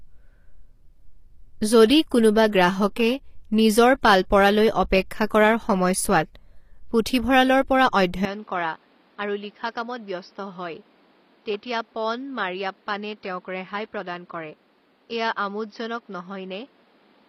যদি কোনোবা গ্ৰাহকে নিজৰ পাল পৰালৈ অপেক্ষা কৰাৰ সময়ছোৱাত পুথিভঁৰালৰ পৰা অধ্যয়ন কৰা আৰু লিখা কামত ব্যস্ত হয় তেতিয়া পন মাৰিয়াপ্পানে তেওঁক ৰেহাই প্ৰদান কৰে এয়া আমোদজনক নহয়নে?